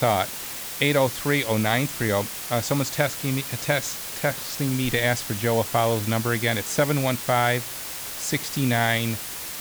thought. 803-0930. Uh, someone's texting me, uh, text, texting me to ask for Joe Afalo's number again. It's 715 6927.